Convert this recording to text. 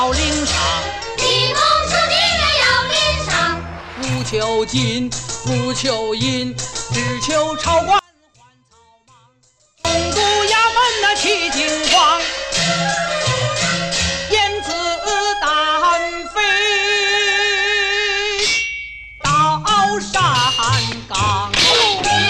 领赏。求金不求银，只求朝官换草莽，总督衙门那起金黄，燕子胆飞到山岗。